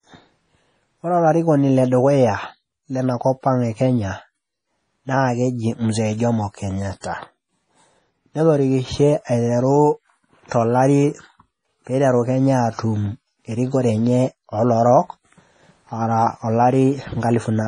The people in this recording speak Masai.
Ore olarikoni le dukuya lena kop ang e kenya naa keji mzee jomo kenyatta , netorikishe aiteru tolari piteru kenya atum erikore enye oloorok ara tolari loo nkalifuni